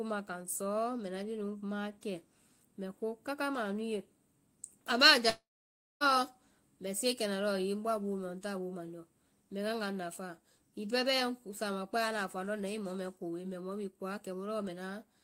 kuŋma kaŋ sɔɔ, mbɛ na leŋɛ nu maãkɛ, mbɛ ko káká ma anu ye. Kambá a jáfeŋ lɔɔ mbɛ siɛ kɛna lɔɔ hiŋi ŋ bɔa boo mɛɛɔ ŋ taa boo mande lɔ mbɛ ŋgaga nafaa, hiŋi pɛɛ bɛɛ sama kpɛa andɔ mɔ mɛɛ ko woe mbɛ mɔ bhii koa kɛmu lɔɔ mbɛ na-